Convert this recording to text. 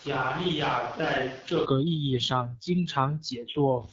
雅利亚在这个意义上经常解作佛